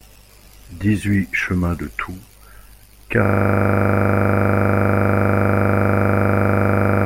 dix-huit chemin de Toux,